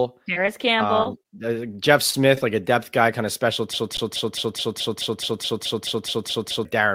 Parris Campbell, um, Jeff Smith, like a depth guy, kind of special have Darren